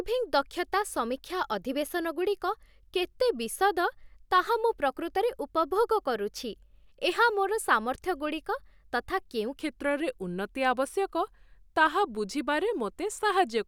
ଦକ୍ଷତା ସମୀକ୍ଷା ଅଧିବେଶନଗୁଡ଼ିକ କେତେ ବିଶଦ, ତାହା ମୁଁ ପ୍ରକୃତରେ ଉପଭୋଗ କରୁଛି, ଏହା ମୋର ସାମର୍ଥ୍ୟଗୁଡ଼ିକ ତଥା କେଉଁ କ୍ଷେତ୍ରରେ ଉନ୍ନତି ଆବଶ୍ୟକ, ତାହା ବୁଝିବାରେ ମୋତେ ସାହାଯ୍ୟ